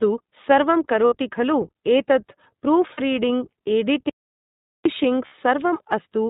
सर्वं करोति खलु एतत् प्रूफ्रिडिङ्ग्, एडिटिङ्ग्, पब्लिशिङ्ग्, सर्वम् अस्तु